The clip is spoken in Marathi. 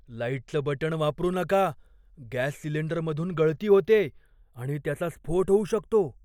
लाईटचं बटण वापरू नका. गॅस सिलिंडरमधून गळती होतेय आणि त्याचा स्फोट होऊ शकतो.